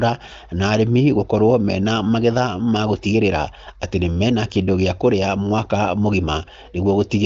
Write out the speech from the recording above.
na arĩmi gũkorwo mena magetha ma gũtigĩrĩra, atĩ nĩ mena kĩndũ gĩa kũrĩa mwaka mũgima, nĩguo